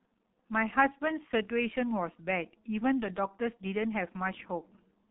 my husband situation was bad even the doctors didn't have much hope